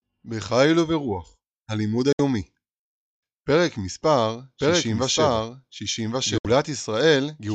בחיל וברוח, הלימוד היומי. פרק מספר 67 גאולת ישראל